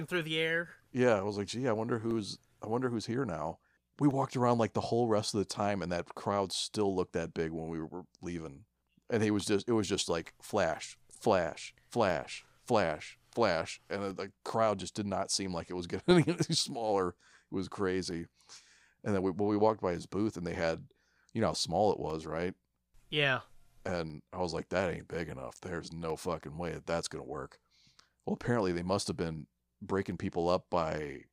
through the air yeah i was like gee i wonder who's i wonder who's here now we walked around like the whole rest of the time and that crowd still looked that big when we were leaving and he was just it was just like flash flash flash flash, flash, and the, the crowd just did not seem like it was getting any smaller. It was crazy. And then we, well, we walked by his booth and they had, you know how small it was, right? Yeah. And I was like, that ain't big enough. There's no fucking way that that's gonna work. Well, apparently they must have been breaking people up by